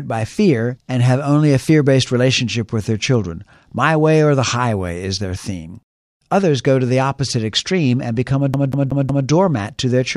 by fear and have only a fear based relationship with their children. My way or the highway is their theme. Others go to the opposite extreme and become a doormat to their